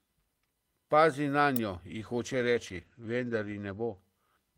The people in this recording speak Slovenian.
Pazi nanjo, ji hoče reči, vendar ji ne bo.